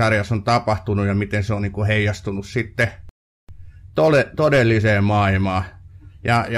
sarjassa on tapahtunut ja miten se on niin kuin heijastunut sitten todelliseen maailmaan. Ja, ja